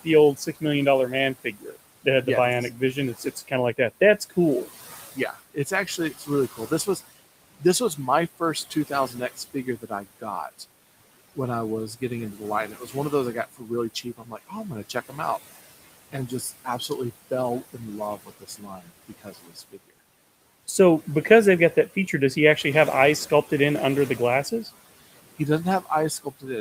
the old six million dollar man figure that had the yes. bionic vision it's, it's kind of like that that's cool yeah it's actually it's really cool this was this was my first 2000X figure that I got when I was getting into the line. It was one of those I got for really cheap. I'm like, oh, I'm going to check them out. And just absolutely fell in love with this line because of this figure. So, because they've got that feature, does he actually have eyes sculpted in under the glasses? He doesn't have eyes sculpted in.